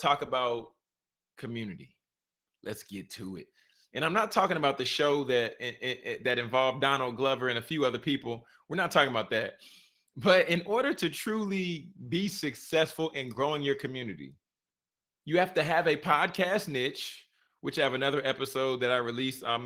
talk about community. Let's get to it. And I'm not talking about the show that it, eh, it, eh, eh, that involved Donald Glover and a few other people. We're not talking about that. But in order to truly be successful in growing your community, you have to have a podcast niche, which I have another episode that I released. I'll